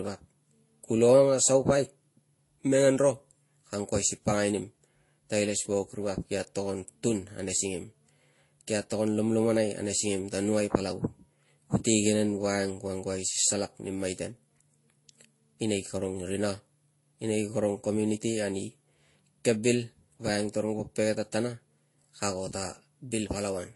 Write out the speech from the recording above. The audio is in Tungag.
ri vap. Ku longong a saupai, mengen ro ka angkuai si ka pakangai nimm ta ilesvauk ri vap ki atogon tun ane singim, ki atogon lomlomonai ane singim ta numai palau kute igenen voiang kute angkuai si asalak ani maiten i nei karung rina, i nei karung community ani ke bil voiang tarung po pege tatana ka ago ta bil palau an,